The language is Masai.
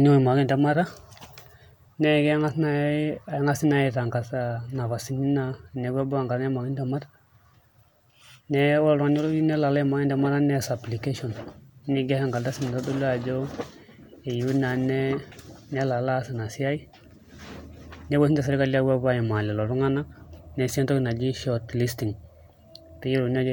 oimark entemata naa keng'asi naai aitangasa napasini naa, ore pee ebau enkata naimaaki intemat neeku ore oltung'ani oyieu nelo aimaak entemata nees application niigerr enkardasi naitodolu ajo eyieu naa nelo aas ina siai nepuo siinche sirkali aapuo aimaak lelo tung'anak neesi entoki naji shortlisting pee eyiolouni ajo